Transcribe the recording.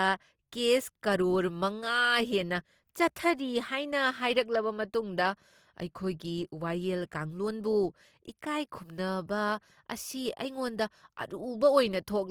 Case ꯀꯔꯣꯔ ꯃꯉꯥ ꯍꯦꯟꯅ ꯆꯠꯊꯔꯤ ꯍꯥꯏꯅ ꯍꯥꯏꯔꯛꯂꯕ ꯃꯇꯨꯡꯗ ꯑꯩꯈꯣꯏꯒꯤ ꯋꯥꯌꯦꯜ ꯀꯥꯡꯂꯣꯟꯕꯨ ꯏꯀꯥꯏꯈꯨꯝꯅꯕ ꯑꯁꯤ ꯑꯩꯉꯣꯟꯗ ꯑꯔꯨꯕ ꯑꯣꯏꯅ ꯊꯣꯛꯂꯦ꯫